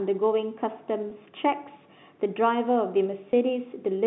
undergoing customs checks the driver of the Mercedes